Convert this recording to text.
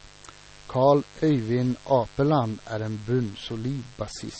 Carl Øyvind Apeland er en bunnsolid